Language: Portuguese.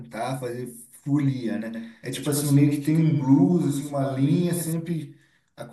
cantar, fazer folia, né? É tipo assim, meio que tem um blues, assim, uma linha sempre